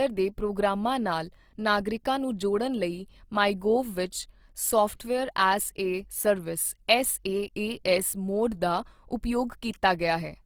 ਦੇ ਪ੍ਰੋਗਰਾਮਾਂ ਨਾਲ ਨਾਗਰਿਕਾਂ ਨੂੰ ਜੋੜਨ ਲਈ ਮਾਈਗੌਵ ਵਿੱਚ software as a service SaaS mode ਦਾ ਉਪਯੋਗ ਕੀਤਾ ਗਿਆ ਹੈ।